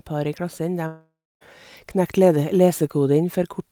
par i klassen dem knekt lede lesekoden for kort